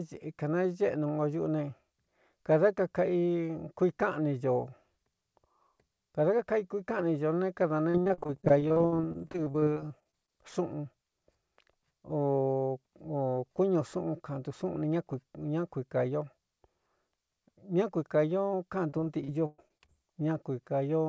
kānaéꞌnu o ñuꞌu ne kādá kakaꞌi kui káꞌni ō kādā kakaꞌai kui káꞌani ñō ne káda ne ñá kui kaīo ntɨvɨ xúꞌun o kúñū súꞌun kaꞌntun súꞌn ne ñ ñá kui kāio ñá kui kāīo káꞌntuntiꞌi ño ñá kui kāīo